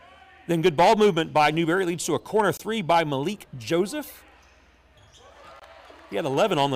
Then good ball movement by Newberry leads to a corner three by Malik Joseph. He had 11 on the